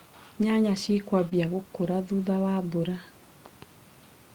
Nyanya cikwambia gũkũra thutha wa mbura.